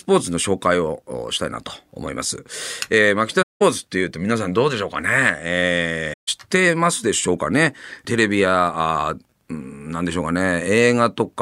ポーツの紹介をしたいなと思います、えー、牧田ポーツって言うと皆さんどうでしょうかね、え知ってますでしょうかねテレビやあなんでしょうかね映画とか